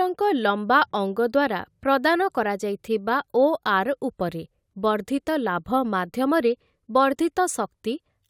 ଲମ୍ବା ଅଙ୍ଗ ଦ୍ୱାରା ପ୍ରଦାନ କରାଯାଇଥିବା ଓଆର୍ ଉପରେ ବର୍ଦ୍ଧିତ ଲାଭ ମାଧ୍ୟମରେ ବର୍ଦ୍ଧିତ ଶକ୍ତି